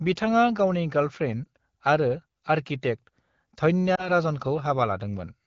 बिथाङा गावनि गार्लफ्रेन्द आरो आर्किटेक्ट धन्या राजनखौ हाबा लादोंमोन।